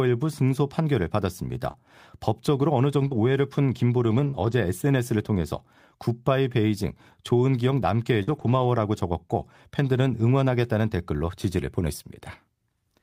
일부 승소 판결을 받았습니다. 법적으로 어느 정도 오해를 푼 김보름은 어제 SNS를 통해서 굿바이 베이징, 좋은 기억 남게 해줘 고마워라고 적었고 팬들은 응원하겠다는 댓글로 지지를 보냈습니다.